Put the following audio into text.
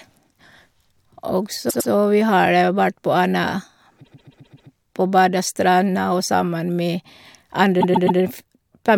Og så vi har vært på en på badestranda og sammen med andre f